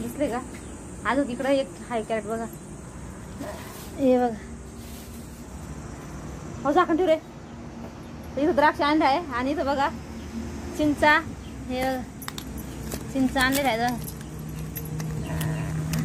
दिसले का आज तिकडं एक हाय कॅरेट बघा हे बघा हो झाकण ठेव रे इथं द्राक्ष आणलं आहे आणि इथं बघा चिंचा हे चिंचा आणलेला आहे